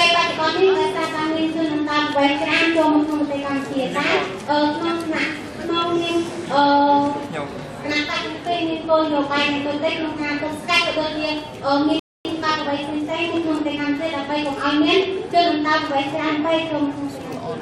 លបច្ចុប្បន្ននេះដោយសារការមានជននឹងតាមវ័យច្រើនចូលមកក្នុងប្រទេសកម្ពុជាដែរអឺក្នុងថ្នាក់ក្នុងនាមអឺខ្ញុំគណៈកម្មការពេលមានគោលនយោបាយនៅប្រទេសក្នុងការទប់ស្កាត់ក៏ដូចជាមានបាក់អ្វីផ្សេងៗនៅក្នុងប្រទេសកម្ពុជាដើម្បីកុំឲ្យមានជននឹងតាមវ័យច្រើនពេកក្នុងប្រទេសកម្ព